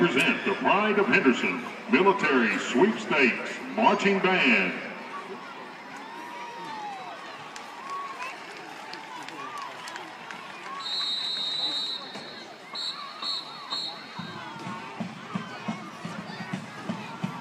present the Pride of Henderson Military Sweepstakes Marching Band.